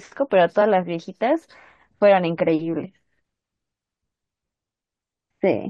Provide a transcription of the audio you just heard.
disco, pero todas las viejitas fueron increíbles. Sí.